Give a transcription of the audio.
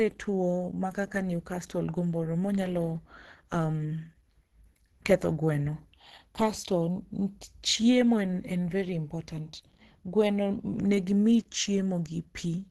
tuo ma kaka newcastle? manyalo ketho gweno,.kasto chiemo en v ery important. Gweno onego imi chiemo gi pii